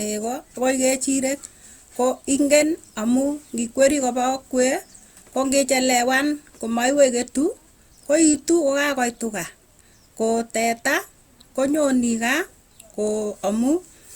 nego akoi kechirek ko ingen amuu, ngikwerii kopaa akwee kongichelewan amaiweketuu koituu kokakoitu kaa koo teta konyonii gaa amuu